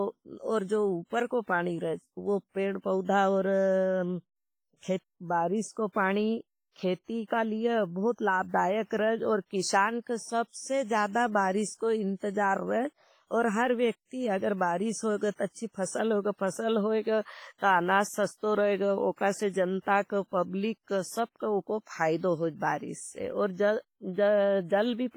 पाणी रहे, वो पेड़, पव्धा और खेती, बारिष को पाणी। खेती का लिये बहुत लाबदायक रहेज, और किशान का सबसे ज़्यादा बारिष को इंतजार रहेज। और हर व्यक्ति अगर बारिष होग, तो अच्छी होगा, फसल होगा, तो अनाश सस्तो रहेगा। उकासे जनता का, पभुली का, सब का, उको भाईदो होगा बारिष से, और जल भी